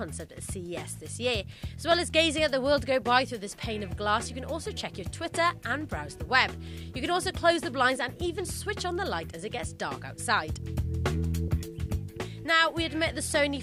concept at CES this year. As well as gazing at the world go by through this pane of glass, you can also check your Twitter and browse the web. You can also close the blinds and even switch on the light as it gets dark outside. Now, we admit the Sony